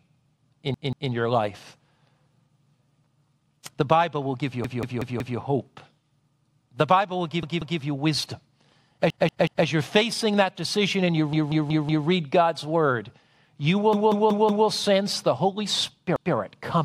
in your life? The Bible will give you hope, the Bible will give you wisdom. As you're facing that decision and you read God's Word, you will sense the Holy Spirit coming